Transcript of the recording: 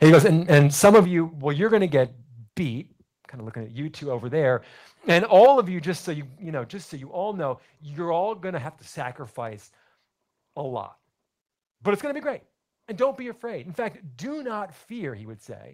And he goes, and, and some of you, well, you're going to get beat. Kind of looking at you two over there. And all of you, just so you, you know, just so you all know, you're all going to have to sacrifice a lot. But it's going to be great. And don't be afraid. In fact, do not fear, he would say.